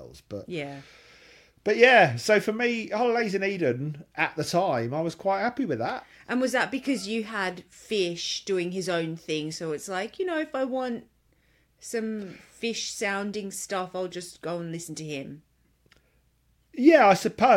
But yeah. But yeah, so for me, Holidays in Eden at the time, I was quite happy with that. And was that because you had Fish doing his own thing? So it's like, you know, if I want some fish sounding stuff, I'll just go and listen to him. Yeah, I